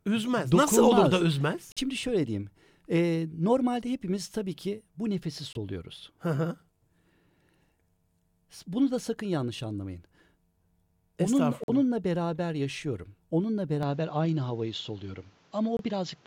Üzmez. Dokunmaz. Nasıl olur da üzmez? Şimdi şöyle diyeyim. Ee, normalde hepimiz tabii ki bu nefesi soluyoruz. Hı Bunu da sakın yanlış anlamayın. Onun, onunla beraber yaşıyorum. Onunla beraber aynı havayı soluyorum. Ama o birazcık